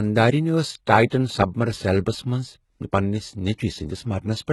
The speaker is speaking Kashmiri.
خانداریٚنۍ ٲس ٹایٹن سبمرسیبلس منٛز پنٛنس نیٚچوۍ سٕندس مرنس